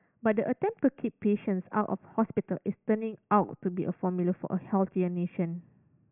but the attempt to keep patients out of hospital is turning out to be a formula for a healthier nation